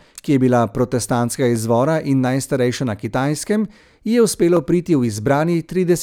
ki je bila protestantskega izvora in najstarejša na Kitajskem, ji je uspelo priti v izbrani